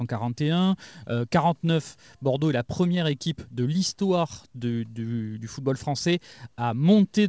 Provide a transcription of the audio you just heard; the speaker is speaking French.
en 41. 49, euh, Bordeaux est la première équipe de l'histoire du, football français à monter